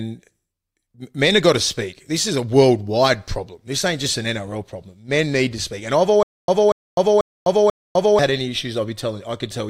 men have got to speak. This is a worldwide problem. This ain't just an NRL problem. Men need to speak. And I've always had any issues, I'd be telling. I could tell